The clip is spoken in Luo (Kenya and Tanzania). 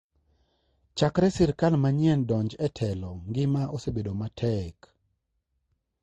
Chakre sirkal manyien donj e telo ngima osebedo matek